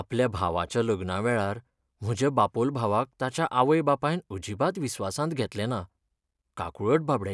आपल्या भावाच्या लग्नावेळार म्हज्या बापोल भावाक ताच्या आवय बापायन अजिबात विस्वासांत घेतलें ना. काकूळट बाबड्याची.